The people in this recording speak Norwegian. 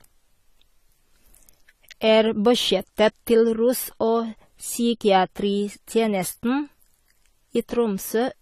Er budsjettet til Rus og psykiatritjenesten i Tromsø